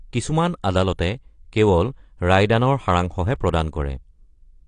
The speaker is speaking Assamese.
কিছুমান আদালতে কেৱল ৰায়দানৰ সাৰাংশহে প্ৰদান কৰে।